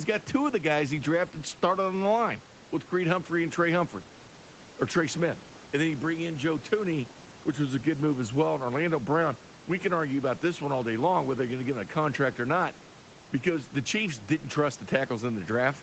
got two of the guys he drafted started on the line with Creed Humphrey and Trey Humphrey or Trey Smith. And then he bring in Joe Thuney, which was a good move as well, and Orlando Brown. We can argue about this one all day long, whether they're going to get him a contract or not because the Chiefs didn't trust the tackles in the draft,